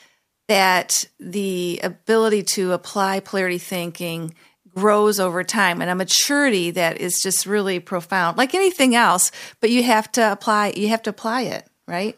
that the ability to apply polarity thinking grows over time and a maturity that is just really profound like anything else but you have to apply you have to apply it right